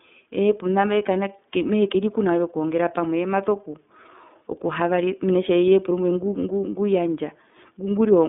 eye ponambo kena mehee keri kunaove okuwongera pamwe eye maso kuhavarisa mehee mena rokutja eye onguyandja onguri oo